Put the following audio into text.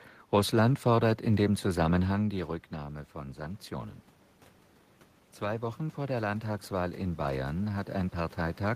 Russland fordert in dem Zusammenhang die Rücknahme von Sanktionen. Zwei Wochen vor der Landtagswahl in Bayern hat ein Parteitag